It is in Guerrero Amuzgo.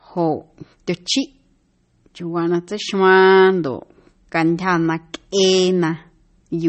joꞌ tyochiꞌ chiuuwaa na tseixmaaⁿ ndoꞌ cantyja na cꞌee na